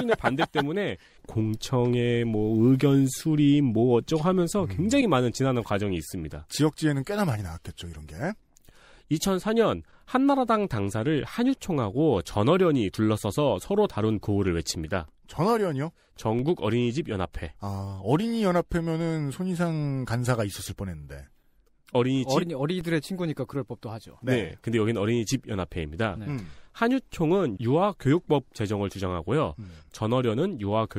수준의 반대 때문에 공청회 뭐 의견 수립 뭐 어쩌고 하면서 음. 굉장히 많은 지나는 과정이 있습니다. 지역지에는 꽤나 많이 나왔겠죠 이런 게. 2004년 한나라당 당사를 한유총하고 전어련이 둘러서서 서로 다룬 구호를 외칩니다. 전어련이요? 전국 어린이집 연합회. 아, 어린이 연합회면은 손이상 간사가 있었을 뻔했는데. 어린이집 어린이 어린이들의 친구니까 그럴 법도 하죠. 네. 네. 근데 여긴 어린이집 연합회입니다. 네. 음. 한유총은 유아 교육법 제정을 주장하고요. 음. 전어련은 유아